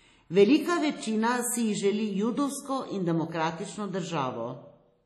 Velika večina si jih želi judovsko in demokratično državo.